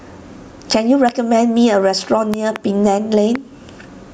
can you recommend me a restaurant near Penang Lane